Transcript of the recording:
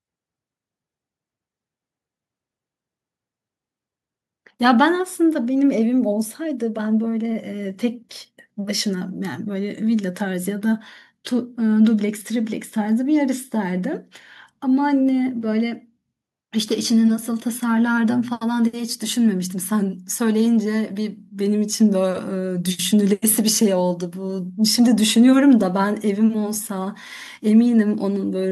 Ya ben aslında benim evim olsaydı ben böyle e, tek başına yani böyle villa tarzı ya da tu, e, dubleks, tripleks tarzı bir yer isterdim. Ama hani böyle işte içini nasıl tasarlardım falan diye hiç düşünmemiştim. Sen söyleyince bir benim için de e, düşünülesi bir şey oldu bu. Şimdi düşünüyorum da ben evim olsa eminim onun böyle